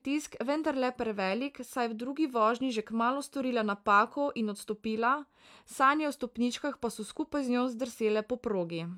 pritisk vendarle prevelik, saj je v drugi vožnji že kmalu storila napako in odstopila, sanje o stopničkah pa so skupaj z njo zdrsele po progi.